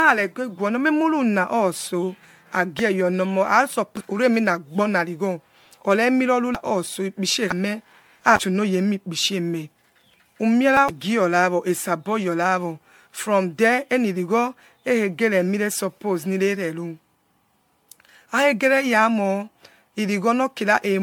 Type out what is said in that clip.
onomonaragereguori emuruna otso hagie younor moh sup uremina gbonarigho oreh emiroru otso agie your oniemowo asor uremina obonomo ore emiroru otso ikpisha eme afiunoyo emikpisha eme umiera egie your rawo from there enirigho ekhere miresupose nereru akhegereyamo iri gho nokira